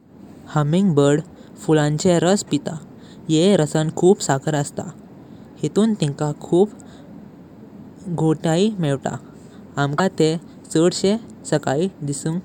Hummingbird fulache raas pita, yeh rasan khup sakar asta. Hitun tinka khup ghotia mevta. Amka teh chad she sakai disung mevta. Hummingbird फुलाचे रस पित, येह रसां खूप सकर आसता। हितून